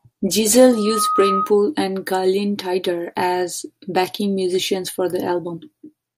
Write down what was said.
Gessle used Brainpool and Gyllene Tider as backing musicians for the album.